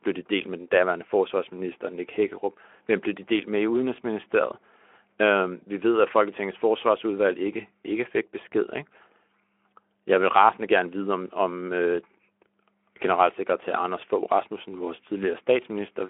blev de delt med den daværende forsvarsminister, Nick Hækkerup? Hvem blev de delt med i Udenrigsministeriet? Øhm, vi ved, at Folketingets forsvarsudvalg ikke, ikke fik besked. Ikke? Jeg vil rasende gerne vide, om, om øh, generalsekretær Anders Fogh Rasmussen, vores tidligere statsminister,